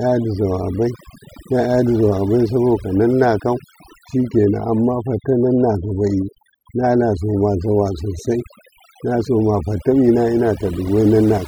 nakyada zawabai nakyada zawabai saboka nannako shiken fatamadi nannakobai nala soma zawa sosai nalasoma fatayi na'inatbai nannakobaye